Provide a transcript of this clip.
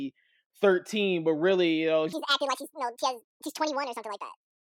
be thirteen, but really, you know, she's acted like she's you know she has she's twenty one or something like that.